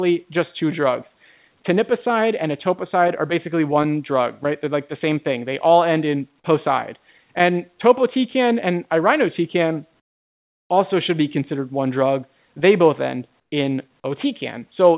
just two drugs. Teniposide and etoposide are basically one drug, right? They're like the same thing. They all end in poside. And topotecan and irinotecan also should be considered one drug. They both end in OTCAN. So